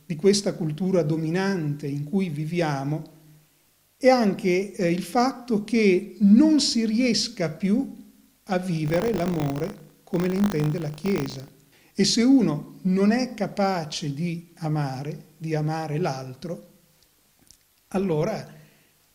di questa cultura dominante in cui viviamo è anche eh, il fatto che non si riesca più a vivere l'amore come le intende la Chiesa. E se uno non è capace di amare, di amare l'altro, allora